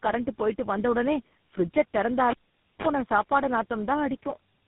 current போயிட்டு வந்தவுடனே ஃபிரிட்ஜ தெறந்தாலே போன சாப்பாடு நாத்தம்தான் அடிக்கும்